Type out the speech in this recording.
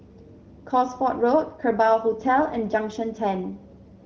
Cosford Road Kerbau Hotel and Junction Ten